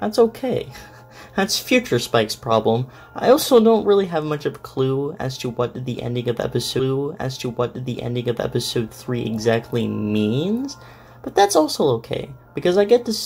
that's okay. That's Future Spike's problem. I also don't really have much of a clue as to what the ending of episode 3 exactly means, but that's also okay, because I get to,